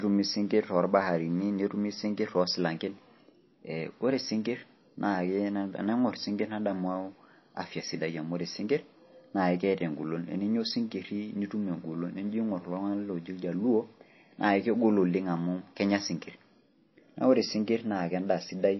netumi sinkirr tolbaharini, netumi sinkirr toosilanken ee ore sinkirr tenaing'orr sinkirr nadamu  afya sidai amu ore sinkirr naake keeta engolon. Eninya osinkirri nitum engolon enijo ing'orr kulo tung'ana looji oljaluo naakegol oleng' amu kenya isinkirr. Naa ore sinkirr naake endaa sidai